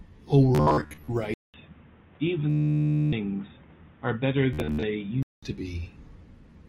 O'Rourke writes, Even things are better than they used to be.